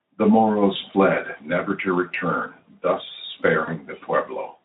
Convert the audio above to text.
The Moros fled, never to return, thus sparing the pueblo.